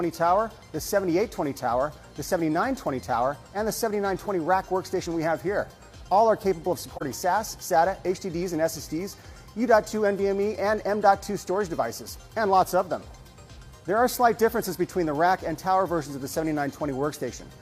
tower, the 7820 tower, the 7920 tower, and the 7920 rack workstation we have here. All are capable of supporting SAS, SATA, HDDs, and SSDs, U.2 NVMe, and M.2 storage devices, and lots of them. There are slight differences between the rack and tower versions of the 7920 workstation.